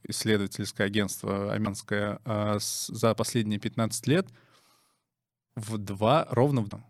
исследовательское агентство американское а, за последние 15 лет — в два, ровно в